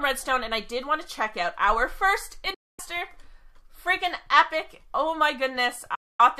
redstone, and I did want to check out our first investor. Freaking epic. Oh my goodness. got